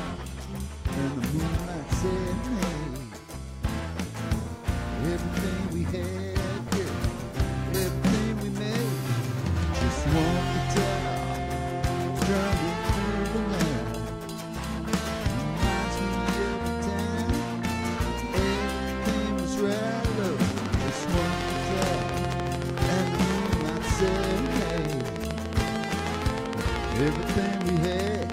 we had, yeah, everything we made. Just one guitar, driving through the land. Reminds me every time, everything was right low. Just one guitar, and the moon might Hey, Everything we had,